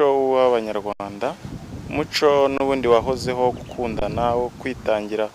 w'abanyarwanda umuco n'ubundi wahozeho gukundana wo kwitangira